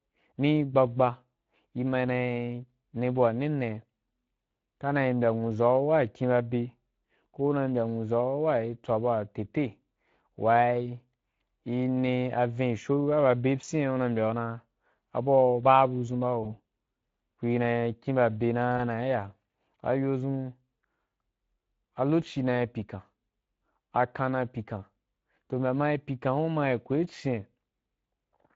ni gbagba i ma nai ne abua ne ne kanai mbya nwuʒau wa kyen ba be koh nai mbya nwuʒau wai tswa bu wa tele wai ne avensho wa ba be pyina abua ku baa budʒun ba o ku nai kyen ba be na na yaya ayo dʒun a lokaci nau pikan a kan na pikan toh mai pikan hun ma ko l cina